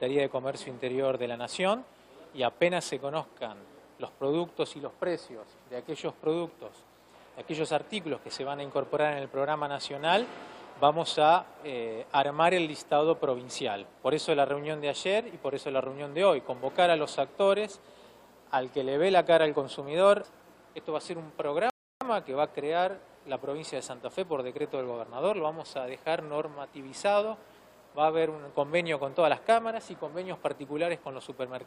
de Comercio Interior de la Nación y apenas se conozcan los productos y los precios de aquellos productos, de aquellos artículos que se van a incorporar en el programa nacional, vamos a eh, armar el listado provincial. Por eso la reunión de ayer y por eso la reunión de hoy, convocar a los actores, al que le ve la cara al consumidor. Esto va a ser un programa que va a crear la provincia de Santa Fe por decreto del gobernador, lo vamos a dejar normativizado va a haber un convenio con todas las cámaras y convenios particulares con los supermercados.